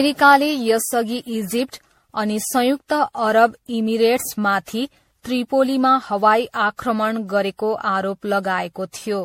अमेरिकाले यसअघि इजिप्ट अनि संयुक्त अरब इमिरेट्समाथि त्रिपोलीमा हवाई आक्रमण गरेको आरोप लगाएको थियो।